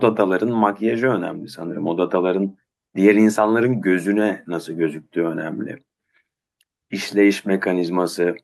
dataların makyajı önemli sanırım. O dataların diğer insanların gözüne nasıl gözüktüğü önemli işleyiş mekanizması,